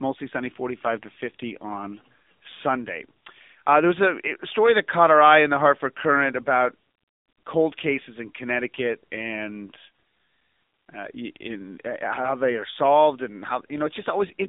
mostly sunny, 45 to 50 on Sunday. Uh, there was a story that caught our eye in the Hartford Courant about cold cases in Connecticut and uh, in uh, how they are solved and how you know it's just always